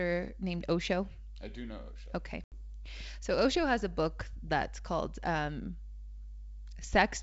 named Osho? I do know Osho. Okay. So Osho has a book that's called um Sex